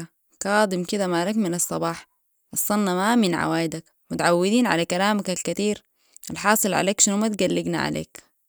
كاضم كده مالك من الصباح الصنة ما من عوايدك متعودين على كلامك الكتير الحاصل عليك شنو ما تقلقنا عليك